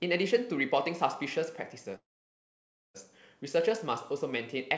in addition to reporting suspicious practices researchers must also maintain